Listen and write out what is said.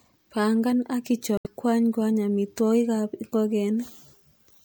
Pangan ak ichop ikwanykwany amitwogik ab ingogenik.